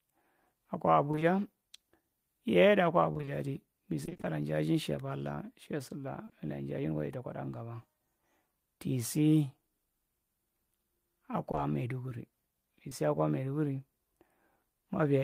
akwa abuja yiyaeda shiya paltu lack shiya sid laa mila jaajin kwa maiɗuguri mi siya kwa maiduguri maavio